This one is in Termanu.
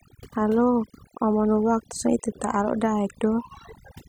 Halo, oh manu waktu sono ita teu ta'ah lodaek do.